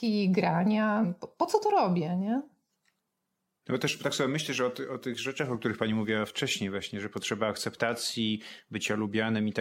grania. Po, po co to robię, nie? No bo też tak sobie myślę, że o, ty, o, tych rzeczach, o których pani mówiła wcześniej właśnie, że potrzeba akceptacji, bycia lubianym i